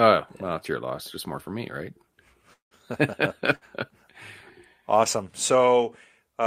oh, well, it's your loss. Just more for me, right? awesome. So.